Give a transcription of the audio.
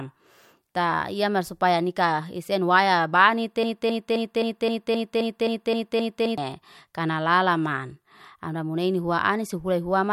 ta iyamar supaya nika iseno waya banite nine. Kanalalanman aramuneine huwa anisefualai huan